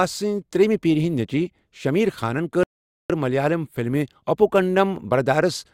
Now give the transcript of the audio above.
سٕنٛزِ ترٛیٚیمہِ پیرِ ہِنٛدِ نیٚچِوۍ شٔمیٖر خانن، کٔر ملیالَم فِلمہِ، اُپوٗکنٛڈَم برٛدٲرس